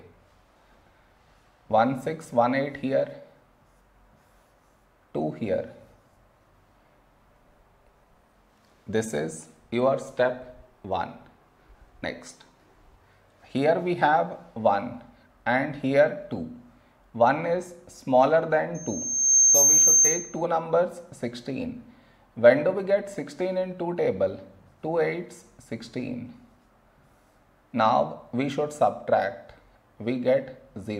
1618 here, 2 here. This is your step 1. Next. Here we have 1 and here 2. 1 is smaller than 2. So we should take two numbers 16 when do we get 16 in 2 table? 2 eights 16. Now we should subtract. We get 0.